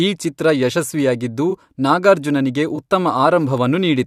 ಈ ಚಿತ್ರ ಯಶಸ್ವಿಯಾಗಿದ್ದು, ನಾಗಾರ್ಜುನನಿಗೆ ಉತ್ತಮ ಆರಂಭವನ್ನು ನೀಡಿತು.